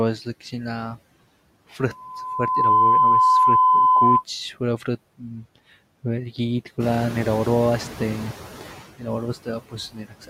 raba loh que zy ni naa frët, fuertias raw raba’re nú vez frët. bél cuch, gulá frët bél gidy, gulá ni raw raba este, nii raw raba ztë’ah pues ni rackzack